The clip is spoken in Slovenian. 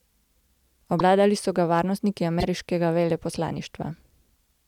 Obvladali so ga varnostniki ameriškega veleposlaništva.